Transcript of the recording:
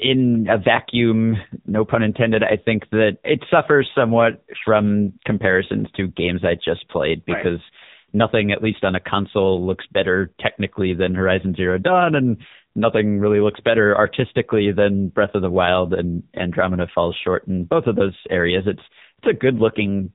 in a vacuum, no pun intended. I think that it suffers somewhat from comparisons to games I just played because right. nothing, at least on a console, looks better technically than Horizon Zero Dawn, and nothing really looks better artistically than Breath of the Wild and Andromeda Falls Short in both of those areas. It's it's a good looking